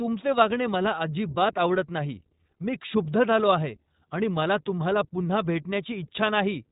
तुमचे वागणे मला अजिबात आवडत नाही. मी क्षुब्ध झालो आहे आणि मला तुम्हाला पुन्हा भेटण्याची इच्छा नाही!